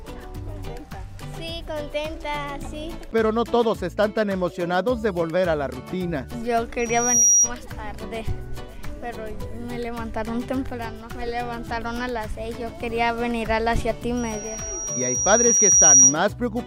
Sí, contenta, sí. Pero no todos están tan emocionados de volver a la rutina. Yo quería venir más tarde, pero me levantaron temprano. Me levantaron a las seis, yo quería venir a las siete y media y hay padres que están más